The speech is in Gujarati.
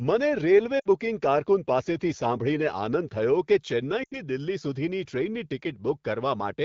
મને રેલવે બુકિંગ કારકુન પાસેથી સાંભળીને આનંદ થયો કે ચેન્નઈથી દિલ્હી સુધીની ટ્રેનની ટિકિટ બુક કરવા માટે